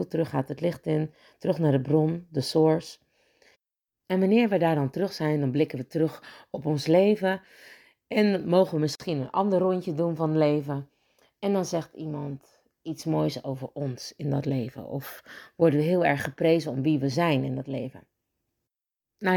terug gaat het licht in, terug naar de bron, de source. En wanneer we daar dan terug zijn, dan blikken we terug op ons leven. En mogen we misschien een ander rondje doen van leven. En dan zegt iemand, iets moois over ons in dat leven? Of worden we heel erg geprezen om wie we zijn in dat leven? Nou